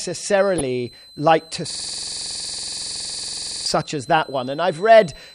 necessarily like to such as that one and I've read